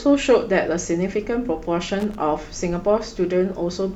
showed that a significant proportion of Singapore students also